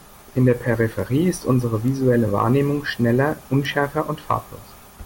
In der Peripherie ist unsere visuelle Wahrnehmung schneller, unschärfer und farblos.